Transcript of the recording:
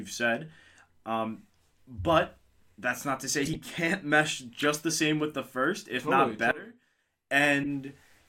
you've said. Um, but that's not to say he can't mesh just the same with the first, if totally, not better. Totally. And